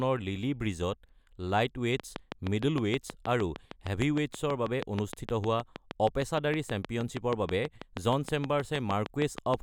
lily ব্ৰীজত lightweights, middleweights আৰু হেভিৱে'টছৰ বাবে অনুষ্ঠিত হোৱা অপেশাদাৰী চেম্পিয়নশ্বিপৰ বাবে জন চেম্বাৰ্ছে মাৰ্কুৱেছ অৱ